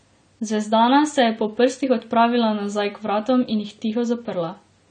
Zvezdana se je po prstih odpravila nazaj k vratom in jih tiho zaprla.